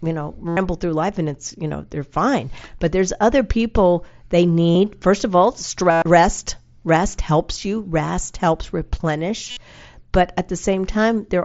you know, ramble through life and it's, you know, they're fine. But there's other people they need first of all stre- rest. Rest helps you. Rest helps replenish. But at the same time, there